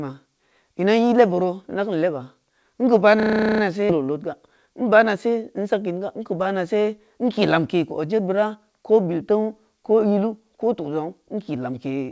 nma, nni nyi leburu inda kin lebba nki bana sen leudga, nki baanu sen in sag inn ga, nki baana sen nki lamke ki ordjebra ko bil tenu ko yillu ko tuu junghu nkii lamke